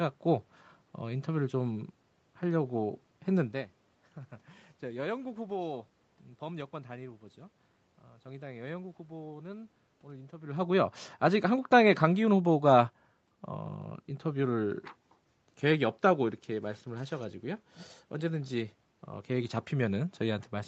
연결해갖고 어, 인터뷰를 좀 하려고 했는데 저 여영국 후보 음, 범여권 단일 후보죠. 어, 정의당의 여영국 후보는 오늘 인터뷰를 하고요. 아직 한국당의 강기훈 후보가 어, 인터뷰를 계획이 없다고 이렇게 말씀을 하셔가지고요. 언제든지 어, 계획이 잡히면은 저희한테 말씀을